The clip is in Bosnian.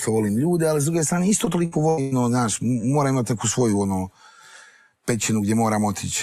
volim ljude, ali s druge strane isto toliko volim, ono, znaš, moram imati neku svoju ono pećinu gdje moram otići.